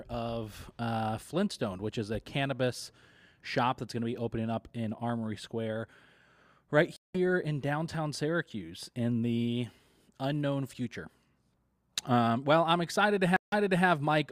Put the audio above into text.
of uh, Flynstoned, which is a cannabis shop that's going to be opening up in Armory Square right here in downtown Syracuse in the unknown future. Um, well, I'm excited to have Mike